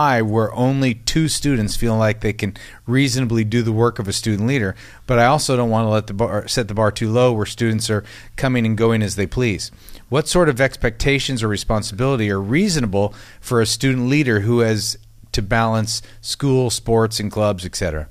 high where only two students feel like they can reasonably do the work of a student leader, but I also don't want to let the bar set the bar too low where students are coming and going as they please. What sort of expectations or responsibility are reasonable for a student leader who has to balance school, sports, and clubs, etc.?